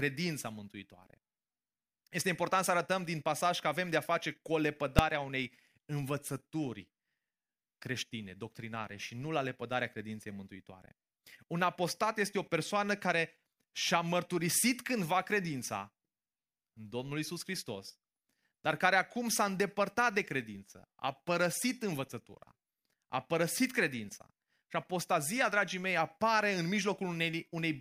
credința mântuitoare. Este important să arătăm din pasaj că avem de-a face cu o lepădare a unei învățături creștine, doctrinare și nu la lepădarea credinței mântuitoare. Un apostat este o persoană care și-a mărturisit cândva credința în Domnul Isus Hristos, dar care acum s-a îndepărtat de credință, a părăsit învățătura a părăsit credința. Și apostazia, dragii mei, apare în mijlocul unei, unei